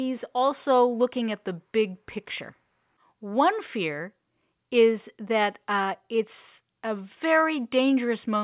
he's also looking at the big picture. One fear is that uh, it's a very dangerous moment